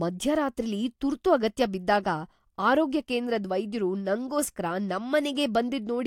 ಮಧ್ಯರಾತ್ರಿಲಿ ತುರ್ತು ಅಗತ್ಯ ಬಿದ್ದಾಗ ಆರೋಗ್ಯ ಕೇಂದ್ರದ್ ವೈದ್ಯರು ನಂಗೋಸ್ಕರ ನಮ್ಮನೆಗೇ ಬಂದಿದ್ನೋಡಿ